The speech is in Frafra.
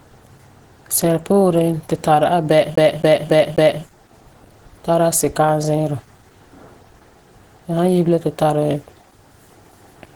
Sɛlɔ pooren tu tari abɛ, tara sikaam ziirɔ. Tu san yese bilam tu tari